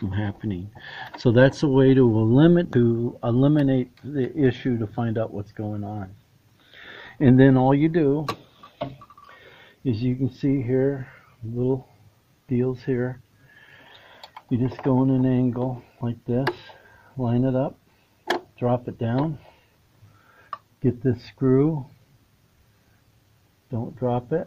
happening so that's a way to limit to eliminate the issue to find out what's going on and then all you do is you can see here little deals here you just go in an angle like this line it up drop it down get this screw don't drop it